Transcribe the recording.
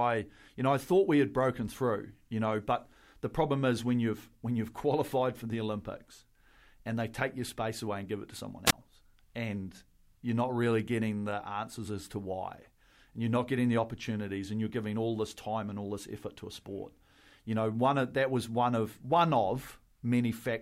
You know, I thought we had broken through, you know, but the problem is when you've when you've qualified for the Olympics, and they take your space away and give it to someone else, and you're not really getting the answers as to why, and you're not getting the opportunities, and you're giving all this time and all this effort to a sport. You know, one of, that was one of one of many factors